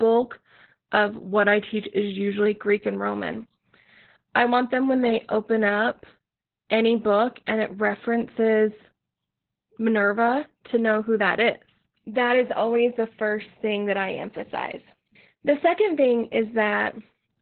bulk of what I teach is usually Greek and Roman. I want them when they open up any book and it references Minerva to know who that is. That is always the first thing that I emphasize. The second thing is that